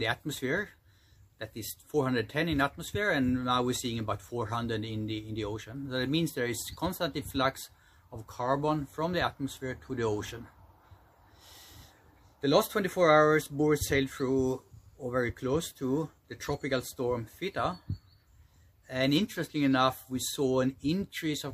the atmosphere that is 410 in atmosphere and now we're seeing about 400 in the in the ocean so that means there is constant flux of carbon from the atmosphere to the ocean the last 24 hours Boris sailed through or very close to the tropical storm Theta. And interestingly enough, we saw an increase of